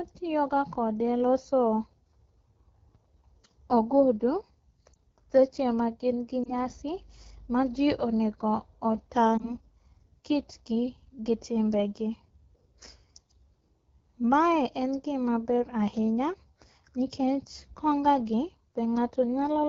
tiyoga kode loso ogudu sechema gin gi nyasi ma jii onego otang' kitgi gi timbegi. Mae en gima ber ahinya, nikech konga gi be ng'ato nyalo